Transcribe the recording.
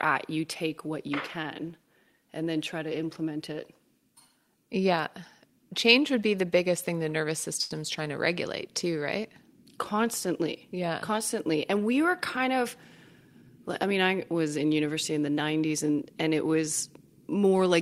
at, you take what you can and then try to implement it. Yeah. Change would be the biggest thing the nervous system's trying to regulate too, right? Constantly. Yeah. Constantly. And we were kind of I mean, I was in university in the 90s and, and it was more like